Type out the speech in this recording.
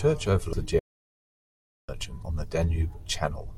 church overlooks the jetty merchants on the Danube channel.